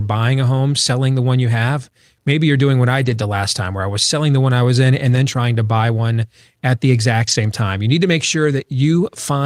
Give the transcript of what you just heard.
buying a home, selling the one you have. Maybe you're doing what I did the last time, where I was selling the one I was in and then trying to buy one at the exact same time. You need to make sure that you find